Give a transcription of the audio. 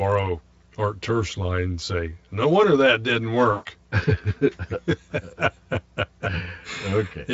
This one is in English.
borrow Art Turf's line and say, no wonder that didn't work. okay.